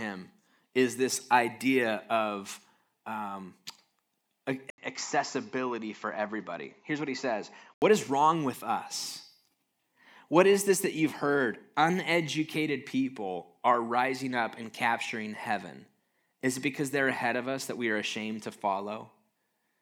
him is this idea of um, accessibility for everybody. Here's what he says What is wrong with us? What is this that you've heard? Uneducated people are rising up and capturing heaven. Is it because they're ahead of us that we are ashamed to follow?